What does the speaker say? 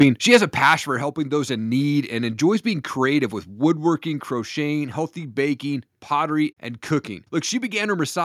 She has a passion for helping those in need and enjoys being creative with woodworking, crocheting, healthy baking pottery, and cooking. Look, she began her massage